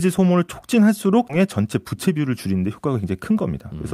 소모를 촉진할수록 전체 부채비율을 줄이는데 효과가 굉장히 큰 겁니다. 그래서